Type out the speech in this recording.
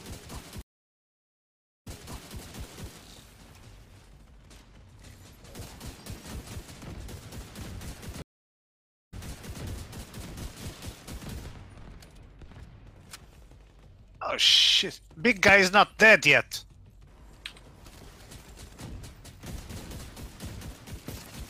Oh shit, big guy is not dead yet.